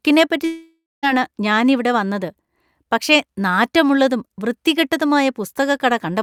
ബുക്കിനെപ്പറ്റി ചോദിക്കാനാണ് ഞാൻ ഇവിടെ വന്നത്, പക്ഷേ നാറ്റമുള്ളതും വൃത്തികെട്ടതുമായ പുസ്തകക്കട